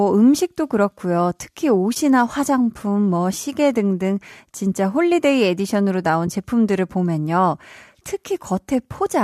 뭐 음식도 그렇고요. 특히 옷이나 화장품, 뭐 시계 등등 진짜 홀리데이 에디션으로 나온 제품들을 보면요. 특히 겉에